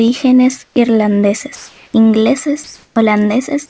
orígenes irlandeses, ingleses, holandeses